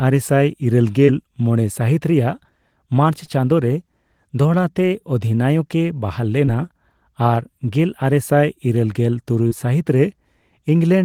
ᱜᱮᱞᱟᱨᱮᱥᱟᱭ ᱤᱨᱟᱹᱞᱜᱮᱞ ᱢᱚᱲᱮ ᱥᱟᱹᱦᱤᱛ ᱨᱮᱭᱟᱜ ᱢᱟᱨᱪ ᱪᱟᱸᱫᱳ ᱨᱮ ᱫᱚᱦᱲᱟ ᱛᱮ ᱚᱫᱷᱤᱱᱟᱭᱚᱠᱼᱮ ᱵᱟᱦᱟᱞ ᱞᱮᱱᱟ ᱟᱨ ᱜᱮᱞᱟᱨᱮᱥᱟᱭ ᱤᱨᱟᱹᱞᱜᱮᱞ ᱛᱩᱨᱩᱭ ᱥᱟᱹᱦᱤᱛ ᱨᱮ ᱤᱝᱞᱮᱱᱰ